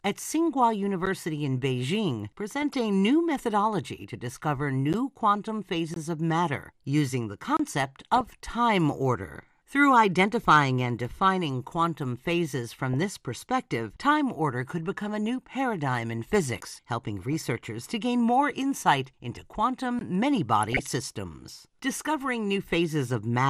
at Tsinghua University in Beijing present a new methodology to discover new quantum phases of matter using the concept of time order. Through identifying and defining quantum phases from this perspective, time order could become a new paradigm in physics, helping researchers to gain more insight into quantum many body systems. Discovering new phases of matter